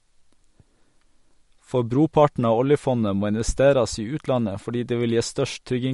For brorparten av oljefondet må investerast i utlandet fordi det vil gje størst